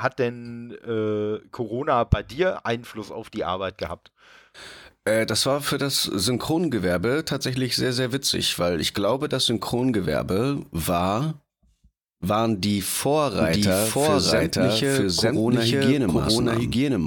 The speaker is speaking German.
hat denn äh, Corona bei dir Einfluss auf die Arbeit gehabt? Äh, das war für das Synchrongewerbe tatsächlich sehr, sehr witzig, weil ich glaube, das Synchrongewerbe war, waren die Vorreiter für sämtliche Corona-Hygienemaßnahmen.